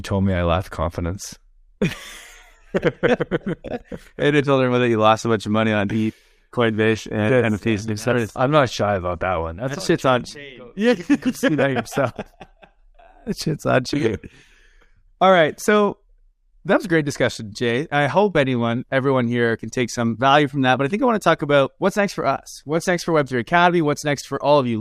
told me I lacked confidence. and I told everyone that you lost a bunch of money on ETH, Coinbase, and NFTs. And yeah, I'm not shy about that one. That's, that's shit's on. Yeah, you can see that yourself. that shit's on All right, so that was a great discussion, Jay. I hope anyone, everyone here can take some value from that. But I think I want to talk about what's next for us. What's next for Web3 Academy? What's next for all of you